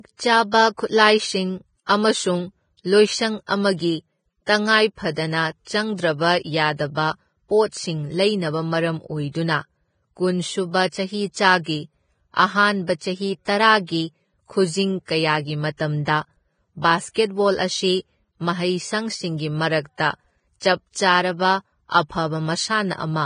ꯆꯥꯕ ꯈꯨꯠꯂꯥꯏꯁꯤꯡ ꯑꯃꯁꯨꯡ ꯂꯣꯏꯁꯪ ꯑꯃꯒꯤ ꯇꯉꯥꯏ ꯐꯗꯅ ꯆꯪꯗ꯭ꯔꯕ ꯌꯥꯗꯕ ꯄꯣꯠꯁꯤꯡ ꯂꯩꯅꯕ ꯃꯔꯝ ꯑꯣꯏꯗꯨꯅ ꯀꯨꯟ ꯁꯨꯕ ꯆꯍꯤꯆꯥꯒꯤ ꯑꯍꯥꯟꯕ ꯆꯍꯤ ꯇꯔꯥꯒꯤ ꯈꯨꯖꯤꯡ ꯀꯌꯥꯒꯤ ꯃꯇꯝꯗ ꯕꯥꯁꯀꯦꯠꯕꯣꯜ ꯑꯁꯤ ꯃꯍꯩꯁꯪꯁꯤꯡꯒꯤ ꯃꯔꯛꯇ ꯆꯞ ꯆꯥꯔꯕ ꯑꯐꯕ ꯃꯁꯥꯟꯅ ꯑꯃ